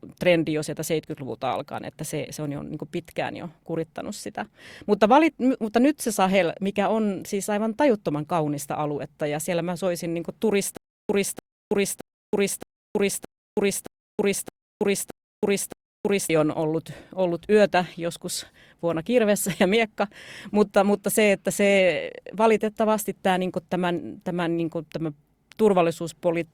trendi jo sieltä 70-luvulta alkaen, että se, se on jo niin pitkään jo kurittanut sitä. Mutta, valit, mutta nyt se Sahel, mikä on siis aivan tajuttoman kaunista aluetta ja siellä mä soisin niin turisteja Jolie on ollut, ollut yötä joskus vuonna kirvessä ja miekka, mutta, mutta se, että se valitettavasti tämä, niin tämän, tämän, niin tämä turvallisuuspoliittinen